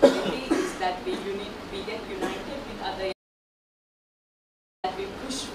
responsibility that we push